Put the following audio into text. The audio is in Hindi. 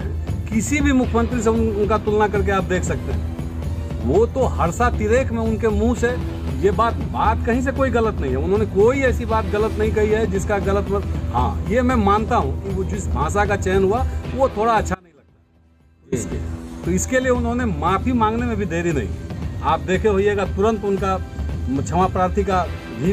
हैं किसी भी मुख्यमंत्री से उन, उनका तुलना करके आप देख सकते हैं वो तो हर्षा तिरेक में उनके मुंह से ये बात बात कहीं से कोई गलत नहीं है उन्होंने कोई ऐसी बात गलत नहीं कही है जिसका गलत मत हाँ ये मैं मानता हूँ कि वो जिस भाषा का चयन हुआ वो थोड़ा अच्छा इसके तो इसके लिए उन्होंने माफ़ी मांगने में भी देरी नहीं आप देखे होइएगा तुरंत उनका क्षमा प्रार्थी का भी